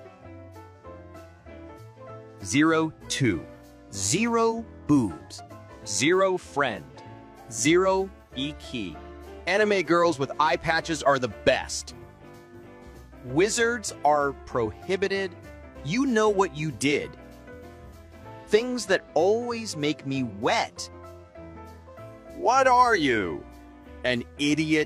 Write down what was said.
Zero 0 boobs. 0 friend. 0 e key. Anime girls with eye patches are the best. Wizards are prohibited. You know what you did. Things that always make me wet. What are you? An idiot